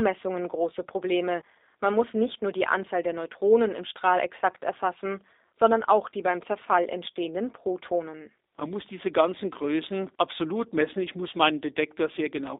Messungen große Probleme. Man muss nicht nur die Anzahl der Neutronen im Strahl exakt erfassen, sondern auch die beim Zerfall entstehenden Protonen. Man muss diese ganzen Größen absolut messen. Ich muss meinen Detektor sehr genau